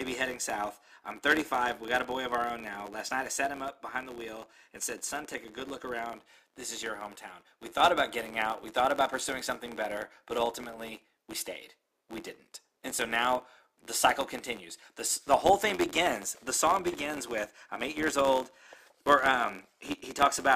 maybe heading south. I'm 35. We got a boy of our own now. Last night I sat him up behind the wheel and said, Son, take a good look around. This is your hometown. We thought about getting out. We thought about pursuing something better, but ultimately we stayed. We didn't. And so now the cycle continues. The, the whole thing begins. The song begins with, I'm eight years old. Or um, he, he talks